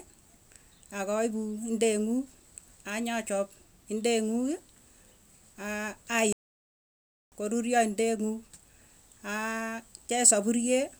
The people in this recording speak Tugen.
akaipu ngeng'u achanyachop indeng'uki. Ayoo koruryo indeng'uuk aa chee sapurie,